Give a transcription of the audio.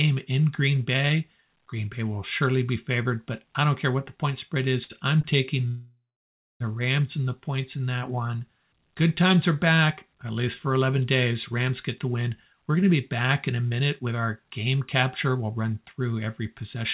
game in Green Bay. Green Bay will surely be favored, but I don't care what the point spread is. I'm taking the Rams and the points in that one. Good times are back, at least for 11 days. Rams get the win. We're going to be back in a minute with our game capture. We'll run through every possession